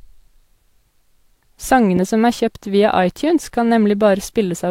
Sangene som er kjøpt via iTunes, kan nemlig bare spilles